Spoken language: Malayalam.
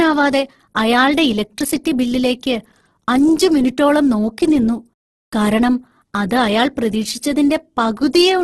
അയാള്‍ടെ ഇലക്ട്രിസിറ്റി ബില്ലിലേയ്ക്ക് അഞ്ച് മിനിറ്റോളം നോക്കി നിന്നു, കാരണം അത് അയാള്‍ പ്രതീക്ഷിച്ചേതിന്‍റെ പകുതിയേ